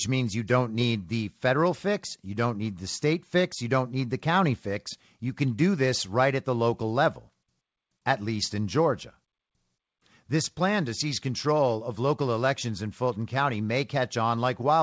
means you don't need the federal fix, you don't need the state fix, you don't need the county fix. You can do this right at the local level, at least in Georgia. This plan to seize control of local elections in Fulton County may catch on like